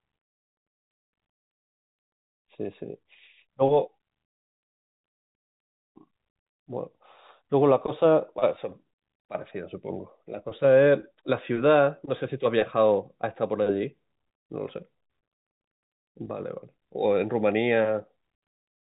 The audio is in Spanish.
sí, sí. Luego... Bueno, luego la cosa, bueno, son parecidas, supongo. La cosa es la ciudad. No sé si tú has viajado, has estado por allí. No lo sé. Vale, vale. O en Rumanía.